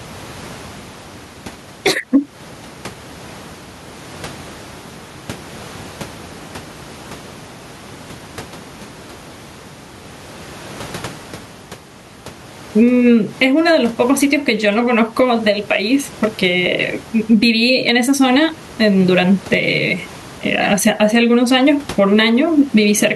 Mm, es uno de los pocos sitios que yo no conozco del país porque viví en esa zona en- durante, eh, hace, hace algunos años, por un año, viví cerca